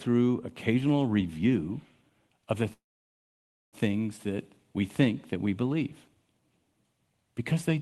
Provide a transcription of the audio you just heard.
through occasional review of the things that we think that we believe because they